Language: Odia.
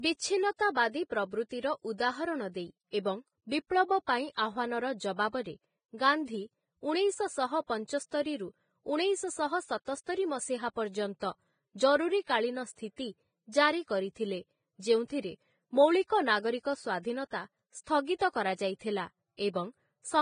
ବିଚ୍ଛିନ୍ନତାବାଦୀ ପ୍ରବୃତ୍ତିର ଉଦାହରଣ ଦେଇ ଏବଂ ବିପ୍ଳବ ପାଇଁ ଆହ୍ୱାନର ଜବାବରେ, ଗାନ୍ଧୀ ଉଣେଇଶଶହ ପଞ୍ଚସ୍ତରିରୁ ଉଣେଇଶଶହ ସତସ୍ତରି ମସିହା ପର୍ଯ୍ୟନ୍ତ ଜରୁରୀକାଳୀନ ସ୍ଥିତି ଜାରି କରିଥିଲେ, ଯେଉଁଥିରେ ମୌଳିକ ନାଗରିକ ସ୍ୱାଧୀନତା ସ୍ଥଗିତ କରାଯାଇଥିଲା ଏବଂ